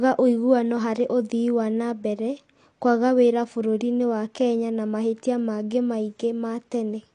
ũiguano harĩ ũthii wa na mbere, kwaga wĩra bũrũriinĩ wa Kenya na mahĩtia mangĩ maingĩ ma tene.